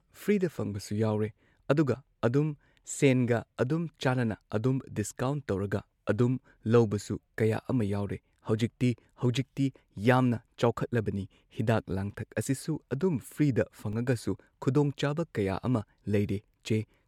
ꯐ꯭ꯔꯤꯗ ꯐꯪꯕꯁꯨ ꯌꯥꯎꯔꯦ ꯑꯗꯨꯒ ꯑꯗꯨꯝ ꯁꯦꯟꯒ ꯑꯗꯨꯝ ꯆꯥꯅꯅ ꯑꯗꯨꯝ ꯗꯤꯁꯀꯥꯎꯟ ꯇꯧꯔꯒ ꯑꯗꯨꯝ ꯂꯧꯕꯁꯨ ꯀꯌꯥ ꯑꯃ ꯌꯥꯎꯔꯦ ꯍꯧꯖꯤꯛꯇꯤ ꯍꯧꯖꯤꯛꯇꯤ ꯌꯥꯝꯅ ꯆꯥꯎꯈꯠꯂꯕꯅꯤ ꯍꯤꯗꯥꯛ ꯂꯥꯡꯊꯛ ꯑꯁꯤꯁꯨ ꯑꯗꯨꯝ ꯐ꯭ꯔꯤꯗ ꯐꯪꯉꯒꯁꯨ ꯈꯨꯗꯣꯡꯆꯥꯕ ꯀꯌꯥ ꯑꯃ ꯂꯩꯔꯦ ꯆꯦ